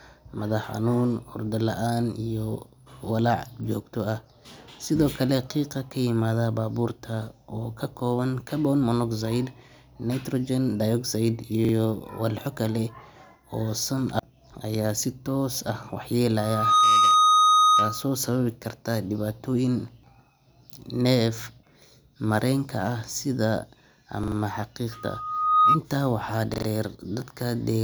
madax xanuun, hurdo la’aan iyo walaac joogto ah. Sidoo kale, qiiqa ka yimaada baabuurta oo ka kooban carbon monoxide, nitrogen dioxide, iyo walxo kale oo sun ah ayaa si toos ah u waxyeeleeya hawada, taasoo sababi karta dhibaatooyin neef mareenka ah sida neefta ama xiiqda. Intaa waxaa dheer, dadka degan